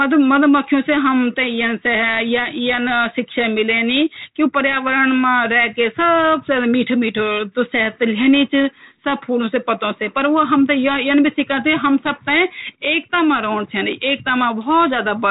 कागज़ बड़ोंड़ो ते कच्ची लकड़ी ते लुगदी माँ बदलदन। तब लुगदी का फाइबर ते पर्दा से गुजारदन। ये से पाणि निकल जंदु ,पर्दा पर फाइबर की एक चटे बणि जंदि। जेते दबे ते सुखे ते कागज़ तैयार